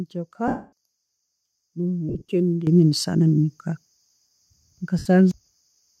nyenkyakara, nendye ekiro, nindyenyamisana nenikara, nka saha.